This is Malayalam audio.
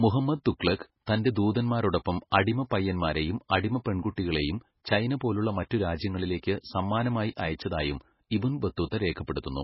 മുഹമ്മദ് തുഗ്ലക് തന്റെ ദൂതന്മാരോടൊപ്പം അടിമപ്പയ്യന്മാരെയും അടിമപ്പെൺകുട്ടികളെയും ചൈന പോലുള്ള മറ്റ് രാജ്യങ്ങളിലേക്ക് സമ്മാനമായി അയച്ചതായും ഇബ്ൻ ബത്തൂത്ത രേഖപ്പെടുത്തുന്നു.